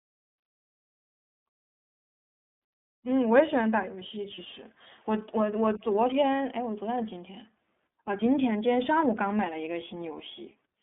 嗯，我也喜欢打游戏，其实我我我昨天，哎，我昨天还是今天啊，今天今天上午刚买了一个新游戏，